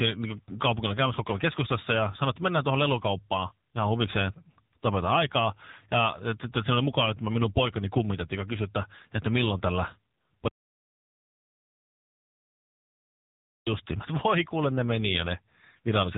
siinä niin kaupungilla käymässä Kokkolan keskustassa ja sanoin, että mennään tuohon lelukauppaan ihan huvikseen tapeta aikaa. Ja sitten siinä oli mukana, että minun poikani kummitettiin, joka kysyi, että, että milloin tällä justiin? Että voi kuule, ne meni jo ne viralliset